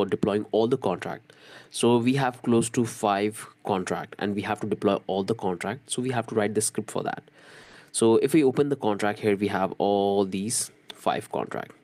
deploying all the contract so we have close to five contract and we have to deploy all the contract so we have to write the script for that so if we open the contract here we have all these five contract